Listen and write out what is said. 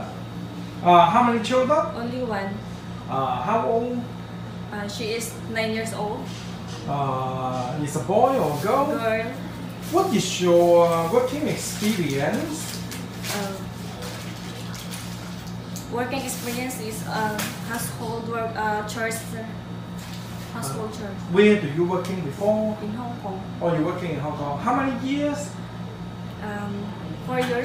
Uh, how many children? Only one. Uh, how old? Uh, she is 9 years old. Uh, is a boy or girl? Girl. What is your uh, working experience? Uh, working is uh, household work, uh, chores, household uh, chores. Where do you working before? In Hong Kong. Oh, you working in Hong Kong. How many years? Um, four years,